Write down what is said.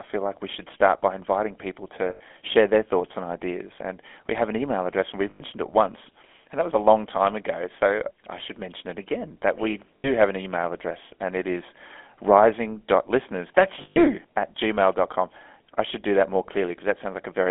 feel like we should start by inviting people to share their thoughts and ideas. And we have an email address, and we've mentioned it once, and that was a long time ago. So I should mention it again that Please. we do have an email address, and it is rising.listeners. That's you at gmail.com. I should do that more clearly because that sounds like a very